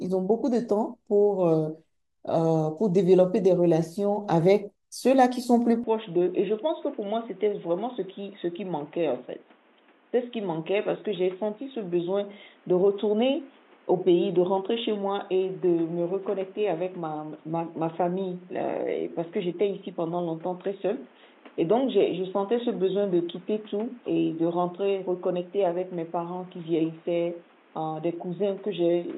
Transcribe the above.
Ils ont beaucoup de temps pour euh, euh, pour développer des relations avec ceux-là qui sont plus proches d'eux. Et je pense que pour moi, c'était vraiment ce qui, ce qui manquait, en fait. C'était ce qui manquait parce que j'ai senti ce besoin de retourner au pays, de rentrer chez moi et de me reconnecter avec ma, ma, ma famille, là, et parce que j'étais ici pendant longtemps très seule. Et donc, j'ai, je sentais ce besoin de quitter tout et de rentrer, reconnecter avec mes parents qui vieillissaient, euh, des cousins que j'ai,